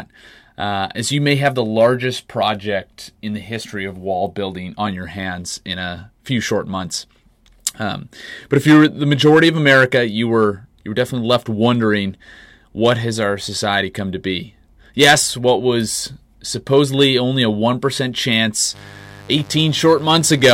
Uh, as you may have the largest project in the history of wall building on your hands in a few short months. Um, but if you were the majority of America, you were you were definitely left wondering what has our society come to be. Yes, what was supposedly only a one percent chance 18 short months ago